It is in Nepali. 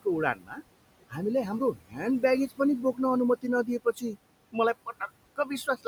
उडानमा हामीलाई हाम्रो ह्यान्ड ब्यागेज पनि बोक्न अनुमति नदिएपछि मलाई पटक्क विश्वास